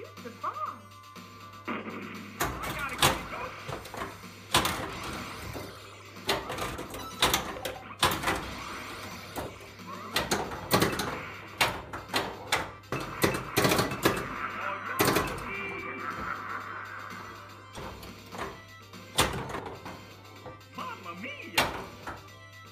Shoot the bomb. Mamma mia!